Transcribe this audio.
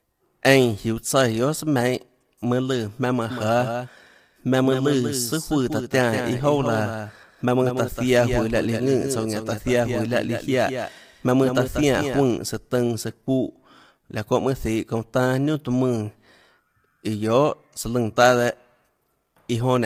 eínã jiuå tsaíã guiohà tsùà meinhâ mønâ lùã jmaønâ manã jáâ jmaønâ mønâ lùã sùà juùã taã tiánã iâ jouà laã maønâ mønâ taã ziaã juøå láhã líã ðønè tsouã taã zia juøå láhã líã jiaè jmaønâ mønâ ta zianè juønè søã tønã søã çúhã laå çónhã mønâ zihå çounã tanâ niunà taã mùnã iã guiohà søã lùnã taâ dehâ iã jonã nénå laå mønâ